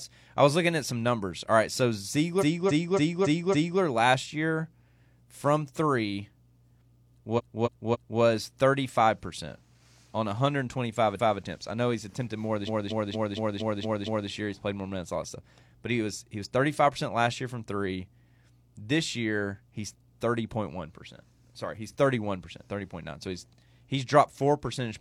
I was looking at some numbers. All right, so Zeigler last year from three was thirty five percent on 125 attempts. I know he's attempted more this year. He's played more minutes, all that stuff. But he was he was 35 percent last year from three. This year he's 30.1 percent. Sorry, he's 31 percent, 30.9. So he's he's dropped four percentage